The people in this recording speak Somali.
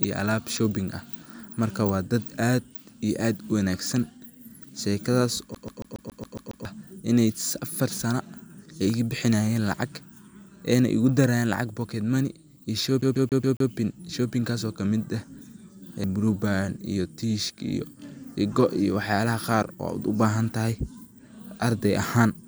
alab shopping aah marka waa daad aad iyo aad uwangasan sheekadaso ah inay afar sana ay iga bixinayen lacaq ayne igudarayen lacag pocket money iyo shopping. shopping kaso kamid aah; blueband, tissue iyo goo. Wax yaalah qaar aad ubahantahy arday ahaan